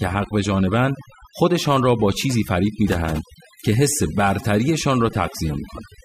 که حق به جانبند خودشان را با چیزی فریب می دهند که حس برتریشان را تقضیه می کند